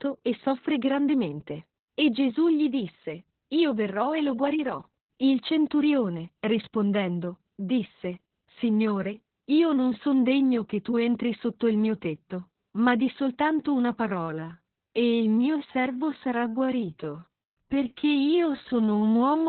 e soffre grandemente. E Gesù gli disse, Io verrò e lo guarirò. Il centurione, rispondendo, disse, Signore, io non son degno che tu entri sotto il mio tetto, ma di soltanto una parola, e il mio servo sarà guarito, perché io sono un uomo